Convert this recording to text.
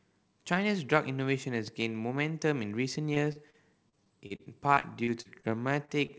China's drug innovation has gained momentum in recent years in part due to dramatic